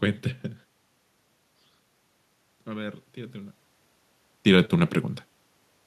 A ver, tírate una, tírate una pregunta.